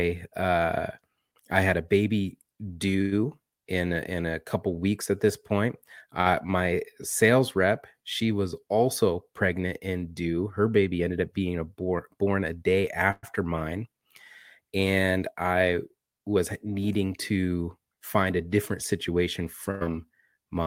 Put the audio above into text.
uh, i had a baby due in a, in a couple weeks at this point. Uh, my sales rep, she was also pregnant and due. Her baby ended up being a born born a day after mine, and I was needing to find a different situation from